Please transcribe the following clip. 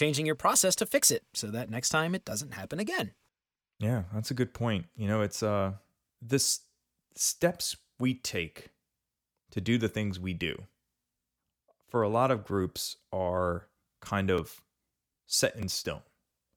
changing your process to fix it so that next time it doesn't happen again. Yeah, that's a good point. You know, it's uh this steps we take to do the things we do for a lot of groups are kind of set in stone.